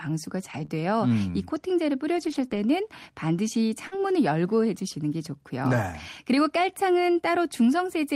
방수가 잘 돼요. 음. 이 코팅제를 뿌려주실 때는 반드시 창문을 열고 해주시는 게 좋고요. 네. 그리고 깔창은 따로 중성세제